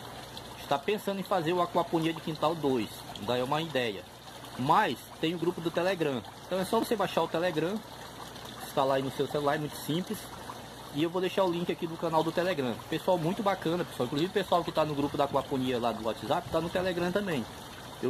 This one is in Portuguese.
Está pensando em fazer o aquaponia de quintal 2, daí é uma ideia. Mas tem o grupo do Telegram, então é só você baixar o Telegram, instalar aí no seu celular, é muito simples. E eu vou deixar o link aqui do canal do Telegram. Pessoal muito bacana, pessoal. Inclusive o pessoal que está no grupo da aquaponia lá do WhatsApp, está no Telegram também. Eu